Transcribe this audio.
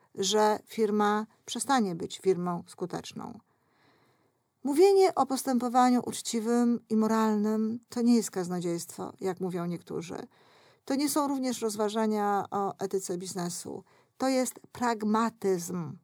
że firma przestanie być firmą skuteczną. Mówienie o postępowaniu uczciwym i moralnym to nie jest kaznodziejstwo, jak mówią niektórzy. To nie są również rozważania o etyce biznesu. To jest pragmatyzm.